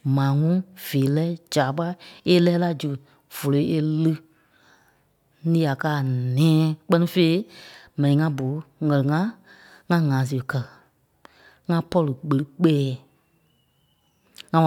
maa ŋuŋ feerɛ zaaɓa è lɛɛ la zu vóloi e lii. Lîi a kɛ́ nɛ̃ɛ kpɛ́ni fêi m̀ɛni ŋa bu ɣɛli-ŋa, ŋa ŋaa see kɛ. ŋa pɔri kpeli kpɛɛ. ŋa